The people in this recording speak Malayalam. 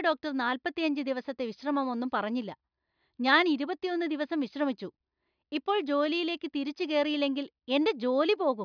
ഡോക്ടർ നാൽപ്പത്തിയഞ്ച് ദിവസത്തെ വിശ്രമമൊന്നും പറഞ്ഞില്ല . ഞാൻ ഇരുപത്തിയൊന്ന് ദിവസം വിശ്രമിച്ചു, ഇപ്പോൾ ജോലിയിലേക്ക് തിരിച്ചു കേറിയില്ലെങ്കിൽ എന്‍റെ ജോലി പോകും